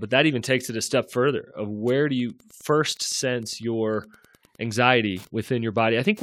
but that even takes it a step further of where do you first sense your anxiety within your body. I think